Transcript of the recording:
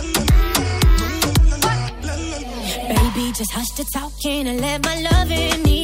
Just hush the talking and let my loving ease